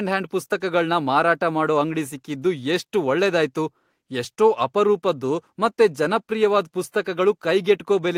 Hand ಪುಸ್ತಕಗಳ್ನ ಮಾರಾಟ ಮಾಡೋ ಅಂಗ್ಡಿ ಸಿಕ್ಕಿದ್ದು ಎಷ್ಟ್ ಒಳ್ಳೇದಾಯ್ತು! ಎಷ್ಟೋ ಅಪರೂಪದ್ದು ಮತ್ತೆ ಜನಪ್ರಿಯವಾದ್ ಪುಸ್ತಕಗಳು ಕೈಗೆಟ್ಕೋ